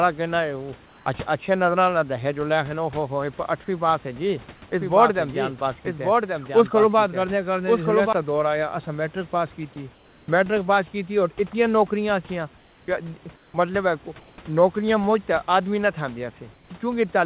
بڑا کہنا اچھے نظر آنے پر ہے جو لیکھن اوہو ہو ہی آٹھویں پاس ہے۔ جی اِس بورڈ نے امتحان پاس کی تھے۔ اُس کے بعد کرنے کرنے کا دور آیا۔ میٹرک پاس کی تھی، میٹرک پاس کی تھی اور اِتنی نوکریاں تھیں کہ مطلب نوکریاں مجھ سے آدمی نہیں تھا کیونکہ